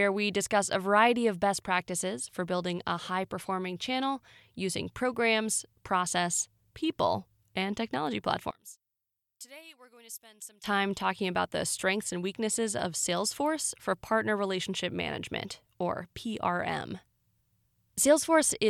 we discuss a variety of best practices for building a high performing channel using programs, process, people, and technology platforms. Today, we're going to spend some time talking about the strengths and weaknesses of Salesforce for Partner Relationship Management, or PRM. Salesforce